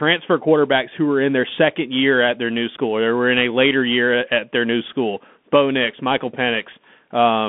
transfer quarterbacks who were in their second year at their new school or they were in a later year at their new school. Bo Nix, Michael Penix, um,